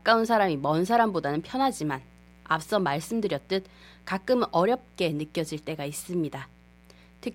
가까운 사람이 먼 사람보다는 편하지만 앞서 말씀드렸듯 가끔은 어렵게 느껴질 때가 있습니다. 특히